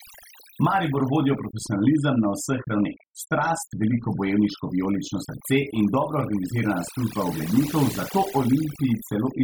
Maribor vodijo profesionalizem na vseh ravneh, strast, veliko bojevniško vijolično srce in dobro organizirana služba oglednikov, zato Olimpiji celo